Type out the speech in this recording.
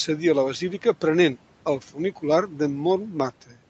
accedir a la basílica prenent el funicular de Montmartre.